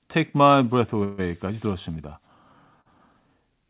Take My Breath Away까지 들었습니다.